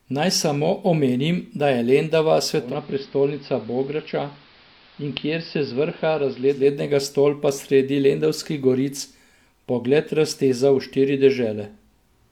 Naj samo omenim, da je Lendava svetovna prestolnica bograča in kjer se z vrha razglednega stolpa sredi lendavskih goric pogled razteza v štiri dežele.